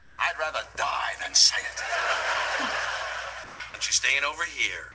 I'd rather die than say it. Aren't you staying over here?